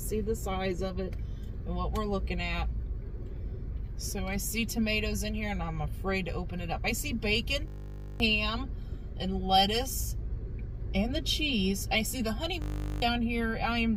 see the size of it and what we're looking at. So I see tomatoes in here and I'm afraid to open it up. I see bacon, ham, and lettuce, and the cheese. I see the honey down here. I am